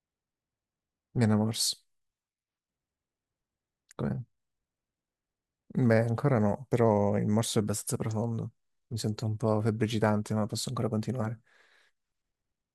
Mi hanno morso. Come? Beh, ancora no, però il morso è abbastanza profondo. Mi sento un po' febbricitante, ma posso ancora continuare.